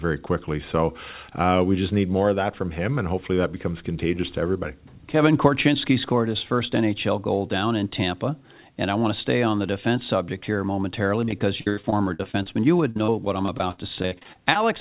very quickly. So uh, we just need more of that from him, and hopefully that becomes contagious to everybody. Kevin Korchinski scored his first NHL goal down in Tampa. And I want to stay on the defense subject here momentarily because you're a former defenseman. You would know what I'm about to say. Alex